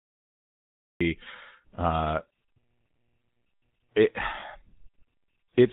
to TV. Uh, it it's